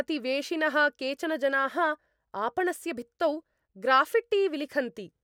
प्रतिवेशिनः केचन जनाः आपणस्य भित्तौ ग्राऴिट्टि विलिखन्ति